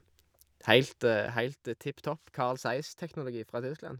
heilt Heilt tipp topp Carl Zeiss-teknologi fra Tyskland.